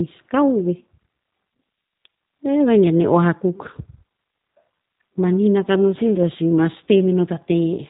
banis kao veh, eh vegen e oah akuk. Manin aka no si beo si mas te meno ta teh,